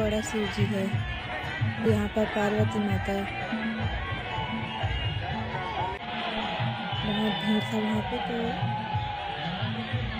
बड़ा शिव जी है और यहाँ पर पार्वती माता बहुत भीड़ था वहाँ पे तो